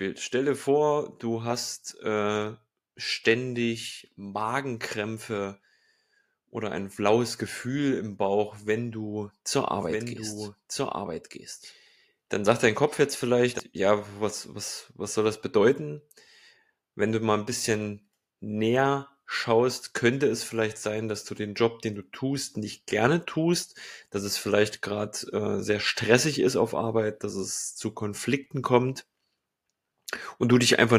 Stelle vor, du hast äh, ständig Magenkrämpfe oder ein flaues Gefühl im Bauch, wenn du zur Arbeit gehst. Dann sagt dein Kopf jetzt vielleicht, ja, was, was, was soll das bedeuten? Wenn du mal ein bisschen näher schaust, könnte es vielleicht sein, dass du den Job, den du tust, nicht gerne tust, dass es vielleicht gerade äh, sehr stressig ist auf Arbeit, dass es zu Konflikten kommt und du dich einfach